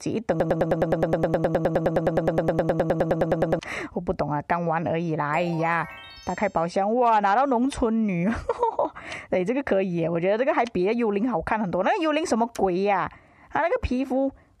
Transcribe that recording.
级，一等我不懂啊，刚玩而已啦。哎呀，打开宝箱哇，拿到农村女。对，这个可以我觉得这个还比幽灵好看很多。那个幽灵什么鬼呀？他那个皮肤